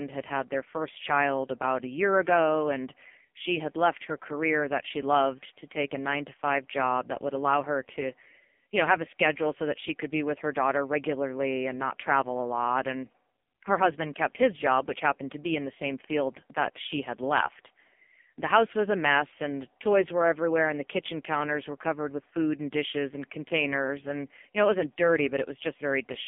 had had their first child about a year ago, and she had left her career that she loved to take a nine to five job that would allow her to, you know, have a schedule so that she could be with her daughter regularly and not travel a lot. And her husband kept his job, which happened to be in the same field that she had left. The house was a mess, and the toys were everywhere, and the kitchen counters were covered with food and dishes and containers. And, you know, it wasn't dirty, but it was just very